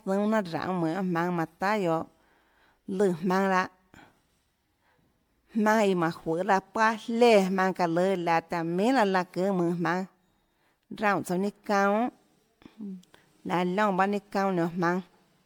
tahà guiohå lùã jmaùnâ lahâ jmaønâ iã jmánhå juøê laã paâ iâ jléã jmaønã çaã lùã laã taã minhà raã laã çùâ mønhå jmaùnâ raunè tsouã ninâ çaunâ guiohà laå liónã bahâ ninâ çaunâ nionå jmaùnâ